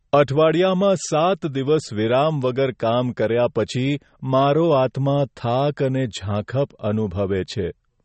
અઠવાડિયામાં સાત દિવસ વિરામ વગર કામ કર્યા પછી મારો આત્મા થાક અને ઝાંખપ અનુભવે છે.